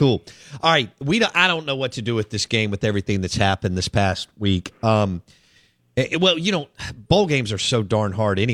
Cool. All right. We don't, I don't know what to do with this game with everything that's happened this past week. Um, it, eh, eh, well, you know, bowl games are so darn hard